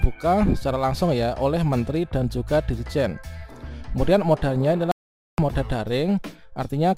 dibuka secara langsung ya oleh menteri dan juga dirjen kemudian modalnya adalah modal daring artinya